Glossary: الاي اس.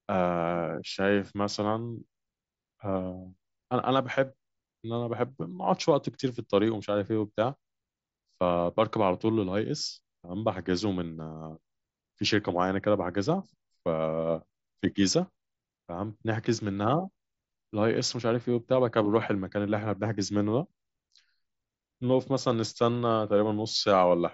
آه شايف مثلا آه انا انا بحب ان انا بحب ما اقعدش وقت كتير في الطريق ومش عارف ايه وبتاع فبركب على طول للاي اس تمام بحجزه من في شركه معينه كده بحجزها ف- في الجيزه تمام نحجز منها الاي اس مش عارف ايه وبتاع بعد كده بنروح المكان اللي احنا بنحجز منه ده نقف مثلا نستنى تقريبا نص ساعه ولا